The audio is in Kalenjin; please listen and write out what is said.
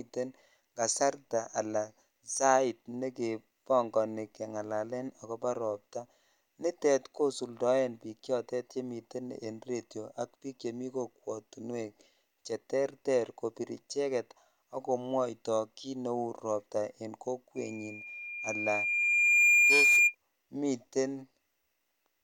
komiten kasarta alaa sait nekebong'oni keng'ala akobo robta, nitet kosuldoen biik chotet chemiten en redio ak biik chemii kokwotinwek cheterter kobir icheket ak komwoito kiit neu robta en kokwenyin alaa toos miten